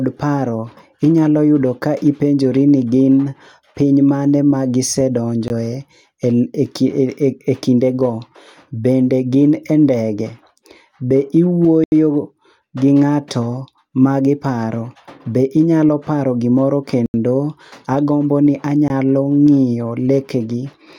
paro-inyalo yudo ka ipenjori ni gin piny mane ma gisedonjoe e kinde go. Bende gin e ndege, be iwuoyo gi ng'ato ma giparo, be inyalo paro gimoro kendo? Agombo ni anyalo ng'iyo leke gi.